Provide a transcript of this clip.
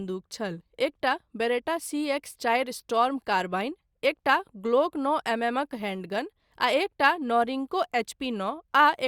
बन्दूक छल, एकटा बेरेटा सी एक्स चारि स्टॉर्म कार्बाइन, एकटा ग्लोक नौ एमएमक हैंडगन आ एकटा नोरिंको एचपी नौ आ